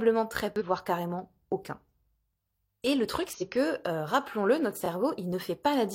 très voire carrément aucun. Et le truc, c'est que, euh, rappelons-le, notre cerveau, il ne fait pas la